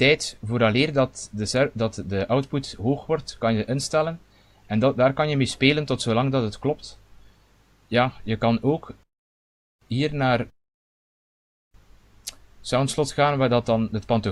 tijd vooraleer dat de, dat de output hoog wordt, kan je instellen. En dat, daar kan je mee spelen tot zolang dat het klopt. Ja, je kan ook hier naar Soundslot gaan, waar dat dan het